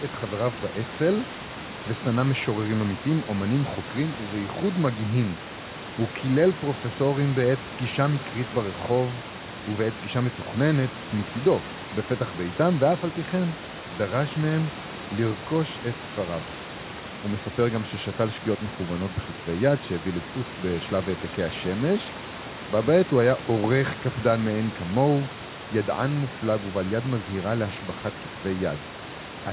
את חבריו באצ"ל ושנא משוררים אמיתים, אומנים, חוקרים ובייחוד מגיהים. הוא קילל פרופסורים בעת פגישה מקרית ברחוב ובעת פגישה מתוכננת מצידו בפתח ביתם, ואף על פי כן דרש מהם לרכוש את ספריו. הוא מספר גם ששתל שגיאות מכוונות בכתבי יד, שהביא לדפוס בשלב העתקי השמש. בבית הוא היה עורך קפדן מאין כמוהו, ידען מופלג ובעל יד מזהירה להשבחת כתבי יד.